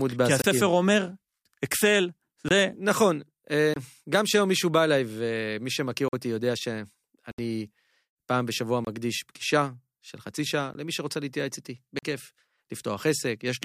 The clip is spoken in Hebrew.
בעסקים. כי הספר אומר, אקסל, זה... נכון, אה, גם כשהיום מישהו בא אליי, ומי שמכיר אותי יודע שאני פעם בשבוע מקדיש פגישה של חצי שעה למי שרוצה להתייעץ איתי, בכיף. לפתוח עסק, יש